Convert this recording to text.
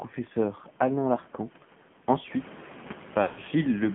professeur Alain Larcan, ensuite par Gilles Le